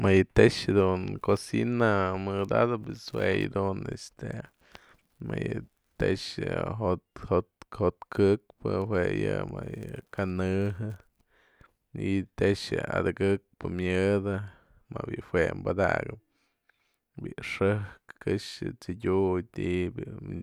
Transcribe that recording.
Më yë tëx jadun cocina mëdatëp pues jue yadun este më yë tëx jo'ot ke´ekpë jue yë më yë ka'anë ji'i tëx atëgë'ëkpë myëdë më bi'i jue padakap bi'i xë'ëjk këxë tsë'ëdyut bi'i